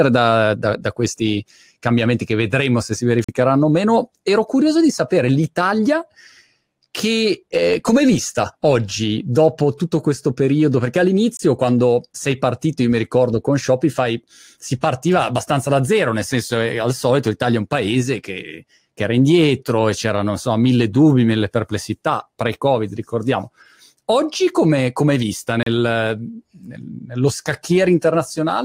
da, da, da, questi cambiamenti che vedremo se si verificheranno o meno, ero curioso di sapere l'Italia che eh, come è vista oggi dopo tutto questo periodo? Perché all'inizio, quando sei partito, io mi ricordo con Shopify, si partiva abbastanza da zero, nel senso, eh, al solito, l'Italia è un paese che, che era indietro e c'erano so, mille dubbi, mille perplessità pre-Covid, ricordiamo. Oggi come è vista nel, nel, nello scacchiere internazionale?